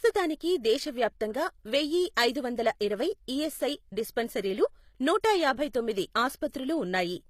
ప్రస్తుతానికి దేశవ్యాప్తంగా వెయ్య ఐదు వందల ఇరవై ఈఎస్ఐ డిస్పెన్సరీలు, నూట యాభై తొమ్మిది ఆస్పత్రులు ఉన్నాయి.